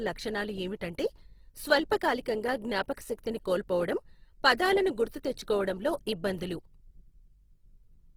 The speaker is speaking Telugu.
లక్షణాలు ఏమిటంటే, స్వల్పకాలికంగా జ్ఞాపకశక్తిని కోల్పోవడం, పదాలను గుర్తుతెచ్చుకోవడంలో ఇబ్బందులు.